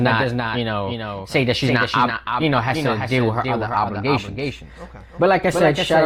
that does not, you know, okay. say that she's not, ob- you know, has to deal with her other obligations. Okay. But like I said, shout